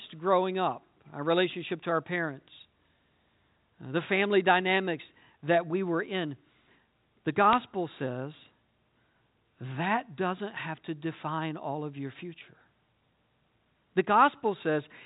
growing up, our relationship to our parents, uh, the family dynamics that we were in. The gospel says that doesn't have to define all of your future. The gospel says